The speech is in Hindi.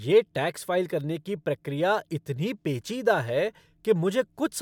ये टैक्स फ़ाइल करने की प्रक्रिया इतनी पेचीदा है कि मुझे कुछ